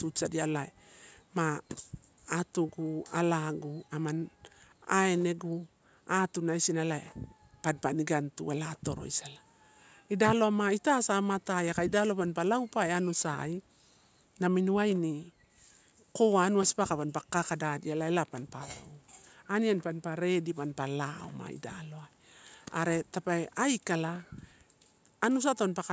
tutusadia alaima atugu, alagu, amani ainegu atuna isina pampa nigani tu ela atoroisala. Ida aloai ma itasa amatai, aka idaloai mampa laupae anusai, namini waini koa anua sipaka mapaka kakadadia ela, ela mapaaloua, aniani mampa redi mampa lao ma idaloai. Are tape aikala, anusai tampaka